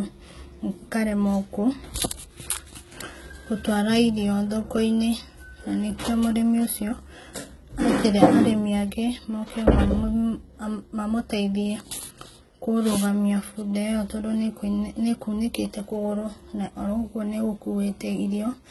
ĩkaremwo gũtwara irio thoko-inĩ na nĩkĩo mũrĩmi ũcio etire arĩmi angĩ moke mamũteithie kũrũgamia bunda ĩyo tondũ nĩ kunĩkĩte kũgũrũ na ũguo nĩ gũkuĩte irio